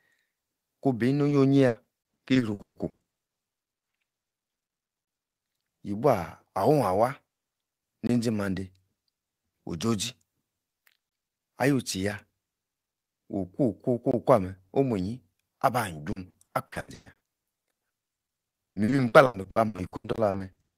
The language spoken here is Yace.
ku-bi. no-onyio yah ki-ruru-kuh, yibuah awun-awah neizi-mandei ozo-zi awui-tchi yah okwo-kwo-kwo-kwameh, omuiyi abah-jun, akwian-ze-yah mawuim kpah ala-ma miku ni-dollar-meh,